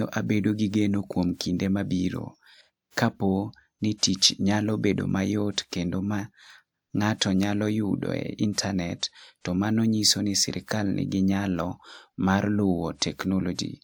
abedo gi geno kuom kinde ma biro . Kapo ni tich nya bedo mayot kendo ng'ato nyalo yudo e internet to mano nyalo nyiso ni sirikal nigi nyalo mar luwo technology